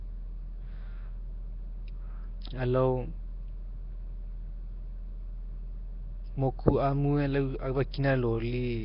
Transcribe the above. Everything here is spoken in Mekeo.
agalao moku amue aga aufakina lau loli